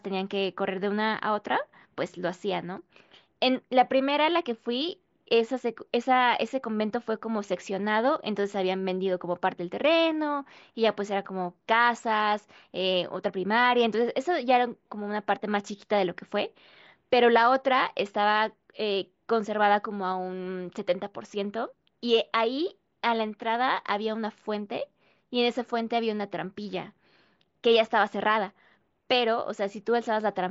tenían que correr de una a otra, pues lo hacían, ¿no? En la primera a la que fui, esa, sec- esa, ese convento fue como seccionado, entonces habían vendido como parte del terreno, y ya pues era como casas, eh, otra primaria, entonces eso ya era como una parte más chiquita de lo que fue, pero la otra estaba eh, conservada como a un 70% y eh, ahí a la entrada había una fuente, y en esa fuente había una trampilla, que ya estaba cerrada, pero, o sea, si tú alzabas la